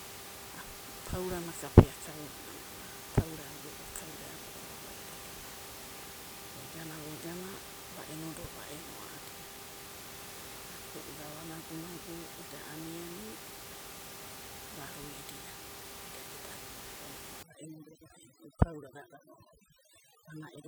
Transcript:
paurana kapea kauna a'anana, paura ve'o kauda a'adada ava vairoava vegana vegana va'enodo va'eno a'adina. Naku'uda vo'nagu'nagu eda ani'ani va'ruida edaga, edaga eda nobo'o nana va'enodo va'eno a'a paurada vava'vai va'naedo